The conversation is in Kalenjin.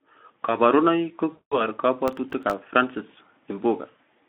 Koborunoik ko kiibor kabwotutikab Francis imbuga.